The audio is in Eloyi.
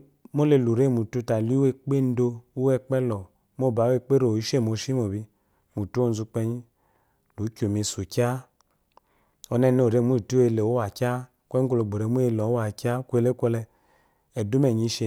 mole lure mutu hiyi uwokpela uwokpedo moba uwokperewo ishe moshii mobi mutu wo zukpenyi hikyo mesu kya ɔnene ore mele owakya kwinyi kwɔnyi okperemntu wele ogba owa kya koyilekwole edume enyi ishemi